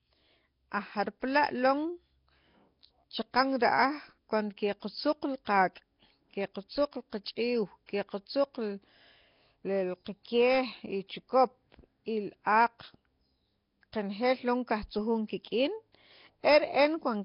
a jarpala' lon chaqan ra'aj cuando qatzuq li qaak' li qatzuq li qach'iiw li qatzuq li li qakyej y chukop y li aaq qanejeel lon kajtzujun kik'in e re'en cuan